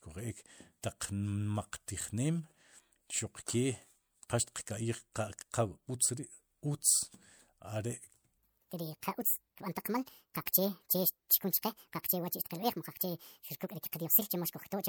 xkuj eek taq nmaq tiijneem xuqke qax tiqka'yij qal, qa utz ri'utz are ri qa utz kxtb'antaj qmal qaqche che xtchkun chqe qaqche wachi'xtiqqelb'ej mu qaqchee k'uk'riq diosil chemo xkuj ktoo'chemo